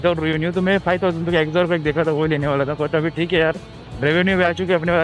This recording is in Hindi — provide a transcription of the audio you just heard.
विदाउट रेवेन्यू तो मैं फाइव थाउजेंड का एक हज़ार रुपये देखा था वो लेने वाला था बट अभी ठीक है यार रेवेन्यू भी आ चुकी है अपने पास